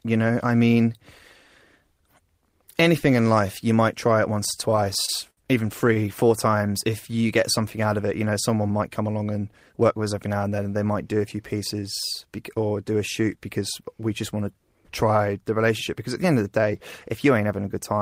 You know, I mean, anything in life you might try it once or twice even three four times if you get something out of it you know someone might come along and work with us every now and then and they might do a few pieces or do a shoot because we just want to try the relationship because at the end of the day if you ain't having a good time